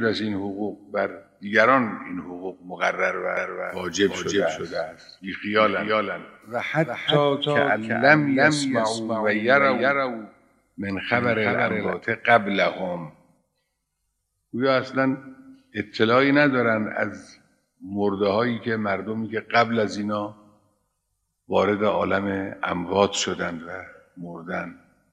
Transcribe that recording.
از این حقوق بر دیگران این حقوق مقرر و واجب شده است بیخیالن و حتی که لم یسمعو و یرو من خبر الانبات قبلهم گویا اصلا اطلاعی ندارن از مرده هایی که مردمی که قبل از اینا وارد عالم اموات شدند و مردن